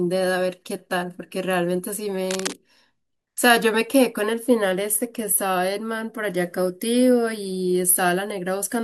Dead a ver qué tal, porque realmente sí me... O sea, yo me quedé con el final este que estaba Edman por allá cautivo y estaba la negra buscándolo,